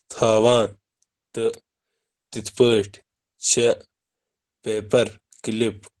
گژھان تاکہ چادرن یکوٹہٕ